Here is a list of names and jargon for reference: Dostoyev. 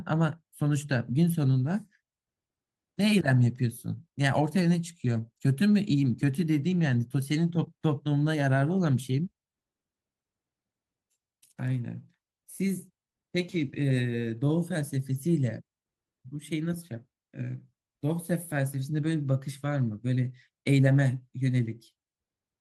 ama sonuçta gün sonunda ne eylem yapıyorsun? Yani ortaya ne çıkıyor? Kötü mü, iyi mi? Kötü dediğim yani to senin top toplumuna yararlı olan bir şey mi? Aynen. Siz peki e, Doğu felsefesiyle Bu şeyi nasıl şey yap? E, Dostoyev felsefesinde böyle bir bakış var mı? Böyle eyleme yönelik.